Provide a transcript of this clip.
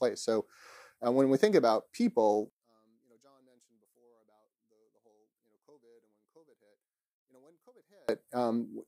place. So. and when we think about people, um, you know, John mentioned before about the, the whole, you know, COVID and when COVID hit, you know, when COVID hit, um,